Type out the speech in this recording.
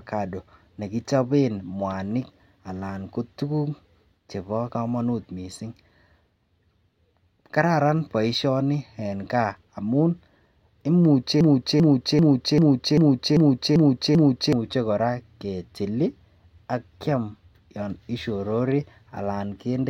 avocado nekichoben mwanik anan ko tuguk chebo kamanut mising kararan baishoni en gaa amun imuche koimuche koraa ketil akiam olon ishorori Alan kende